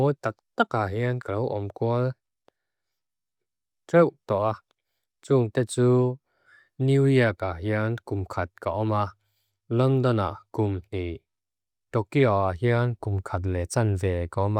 tattaka hyen karu omkwa. Trau'k toa. Joong tetsu, New Yorka hyen kumkat kaoma. Londona kumni. Tokyo hyen kumkat le tsanve kaoma.